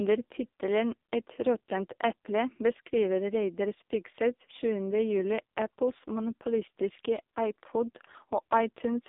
Under tittelen «Et råttent eple » beskriver Reidar Spigseth 7. juli Apples monopolistiske iPod- og